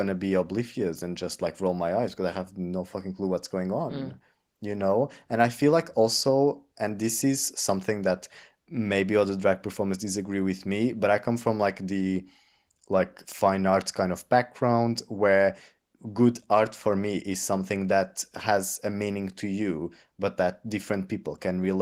going to be oblivious and just like roll my eyes because I have no fucking clue what's going on, mm. you know? And I feel like also, and this is something that maybe other drag performers disagree with me, but I come from like the like fine arts kind of background where good art for me is something that has a meaning to you, but that different people can